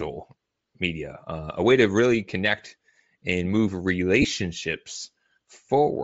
media, uh, a way to really connect and move relationships forward.